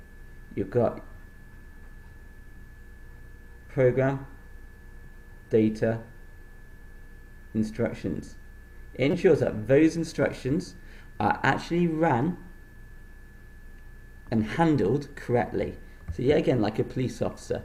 you've got program, data, instructions. Ensures that those instructions are actually ran and handled correctly. So yeah, again, like a police officer,